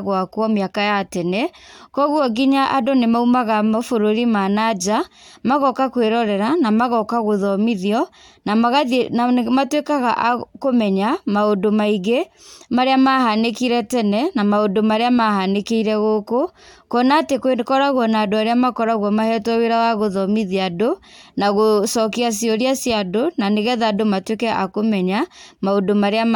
gwakwo mĩaka ya tene, koguo nginya andũ nĩmaumaga mabũrũri mananja, magoka kwĩrorera, na magoka gũthomithio, na magathiĩ na nĩmatuĩkaga a kũmenya, maũndũ maingĩ, marĩa mahanĩkire tene, na maũndũ marĩa mahanĩkĩire gũkũ, kuona atĩ gũkoragwo na andũ arĩa makoragwo mahetwo wĩra wa gũthomithia andũ, na gũcokia ciũria ciandũ, na nĩgetha andũ matuĩke a kũmenya maũndũ marĩa